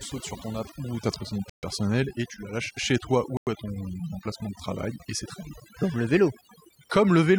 sautes sur ton app ou ta trottinette personnelle et tu la lâches chez toi ou à ton emplacement de travail et c'est très bien. Comme le vélo. Comme le vélo